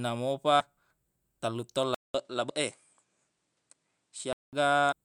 mofa tellu taung labeq e siaga-